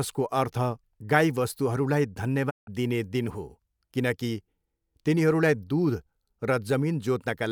जसको अर्थ गाईवस्तुहरूलाई धन्यवाद दिने दिन हो, किनकि तिनीहरूलाई दुध र जमिन जोत्नका